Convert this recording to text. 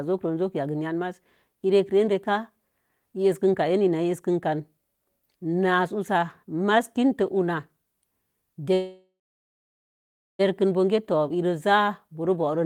Zo̱o̱-kə yak kə giṉgan maiiẕ irek reiren reka in asə kinka. Nasə wusa maiiz kinto wuna dəkin kə ina za bo̱o̱ boro